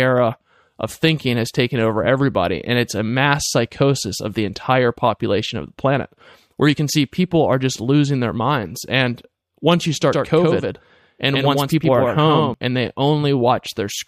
era of thinking has taken over everybody, and it's a mass psychosis of the entire population of the planet, where you can see people are just losing their minds. And once you start COVID, and once people are at home and they only watch their